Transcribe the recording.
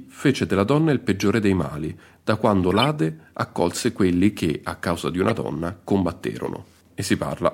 fece della donna il peggiore dei mali, da quando l'Ade accolse quelli che, a causa di una donna, combatterono. E si parla